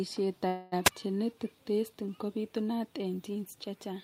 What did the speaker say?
Chigilisiet ab genetic testing ko bitunat en genes chechang